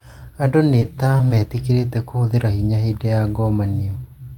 Andũ nĩta metĩkĩrĩtie kũhũthĩra hinya hĩndĩ ya ngomanio